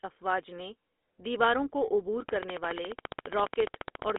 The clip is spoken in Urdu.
افواج نے دیواروں کو عبور کرنے والے راکٹ اور